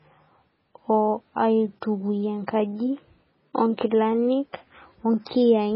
o aitukuyie enkaji, onkilani o nkiyaik